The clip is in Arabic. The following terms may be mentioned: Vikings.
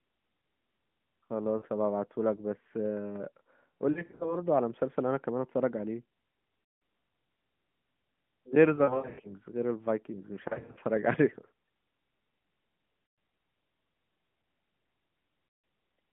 خلاص هبقى ابعتهولك بس آه، قول لي كده برضو على مسلسل انا كمان اتفرج عليه غير ذا فايكنجز غير الفايكنجز مش عايز اتفرج عليه